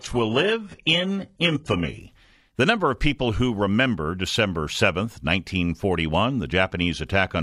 will live in infamy. The number of people who remember December 7th, 1941, the Japanese attack on